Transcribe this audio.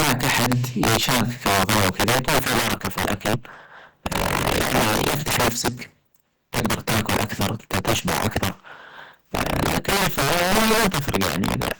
معك أحد يشاركك في الغدا وكذا يكون في بركة في الاكل يعني يفتح نفسك تجدر تاكل أكثر تشبع أكثر لكن الفيلم ما ما تفرج اذا